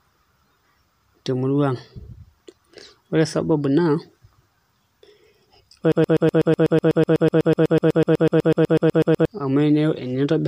temurua ang',amu ore sababu naa ore amu tenintobirr